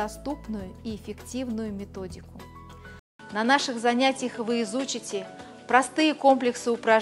доступную и эффективную методику. На наших занятиях вы изучите простые комплексы